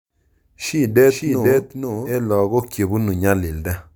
shidet neoo eng lakok chebunu nyalilda